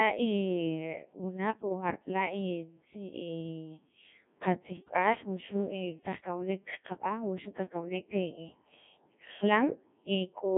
wunaq o jarpala' tzij qatzijb'al wuxu' kajkawnek kab'aj wuxu' kajkawnek qilan e k'o